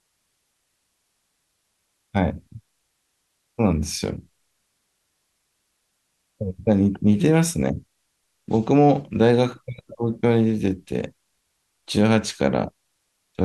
はい。そうなんですよ。似似てますね。僕も大学から東京に出てて、18から